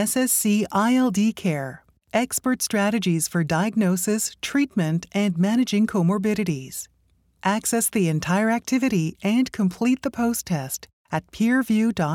SSC ILD Care Expert Strategies for Diagnosis, Treatment, and Managing Comorbidities. Access the entire activity and complete the post test at peerview.com